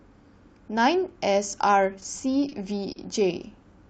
nine S R C V J